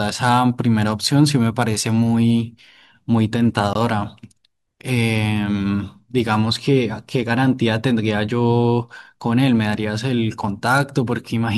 esa primera opción sí me parece muy, muy tentadora. Em, digamos que qué garantía tendría yo con él, me darías el contacto, porque